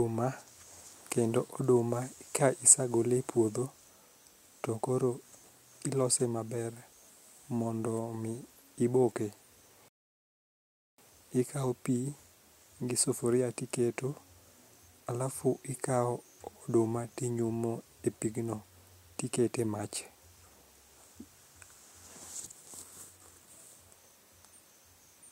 oduma kendo oduma ka isegole e puodho to koro ilose maber mondo mi iboke ,ikawo pi gi sufuria tiketo alafu tikawo oduma tinyumo e pigno tiketo e mach